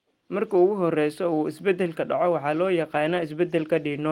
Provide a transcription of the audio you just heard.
Marka ugu horraysa uu isbeddelku dhaco, waxaa loo yaqaannaa isbeddelka de